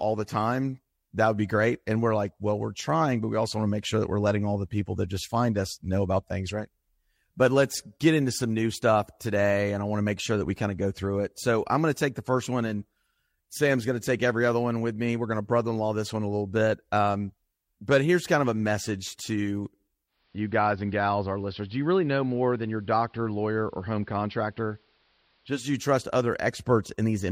all the time, that would be great. And we're like, well, we're trying, but we also want to make sure that we're letting all the people that just find us know about things, right? But let's get into some new stuff today. And I want to make sure that we kind of go through it. So I'm going to take the first one, and Sam's going to take every other one with me. We're going to brother in law this one a little bit. Um, but here's kind of a message to you guys and gals, our listeners, do you really know more than your doctor, lawyer, or home contractor? Just as you trust other experts in these